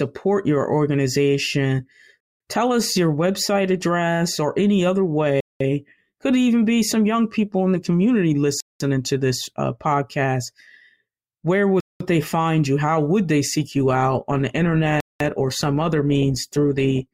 support your organization. Tell us your website address or any other way could even be some young people in the community listening to this uh, podcast. Where would they find you? How would they seek you out on the internet or some other means through the community?